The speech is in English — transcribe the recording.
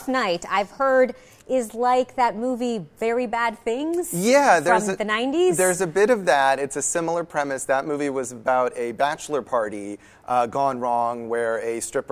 Night, I've heard is like that movie Very Bad Things. Yeah, there's from a, the 90s. There's a bit of that. It's a similar premise. That movie was about a bachelor party uh, gone wrong, where a stripper